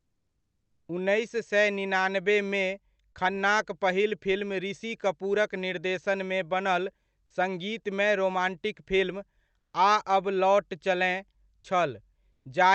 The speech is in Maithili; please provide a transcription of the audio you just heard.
उन्नैस सए निनानबेमे, खन्नाक पहिल फिल्म ऋषि कपूरक निर्देशनमे बनल संगीतमय रोमांटिक फिल्म 'आ अब लौट चलें' छल,